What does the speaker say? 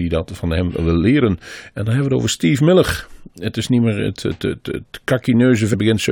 dat van hem wil leren. En dan hebben we het over Steve Miller. Het is niet meer het, het, het, kakineuze de begin